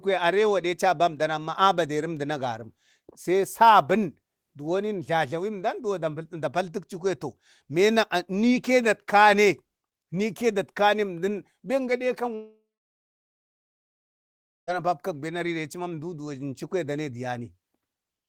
arewade achaba əmdan amma a baderi əndən agaram. Sai saban duwonin jlajlarewim danna da da paltakchi kwaya to, bena nike i datkane, nike datkane əndan ben gaɗeka əmdan a papkak ben na arire aci man əmdu duwon ənchu kwaya dane diyane,